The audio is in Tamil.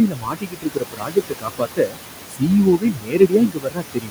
மாட்டிக்கிட்டு இருக்கற ப்ராஜக்ட்ட காப்பாத்த சிஈஓ வே நேரடியா இங்க வர்றார்,